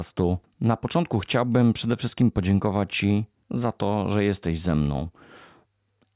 podcastu. Na początku chciałbym przede wszystkim podziękować Ci za to, że jesteś ze mną.